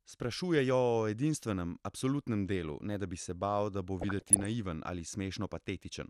Sprašuje jo o edinstvenem, absolutnem delu, ne da bi se bal, da bo videti naiven ali smešno patetičen.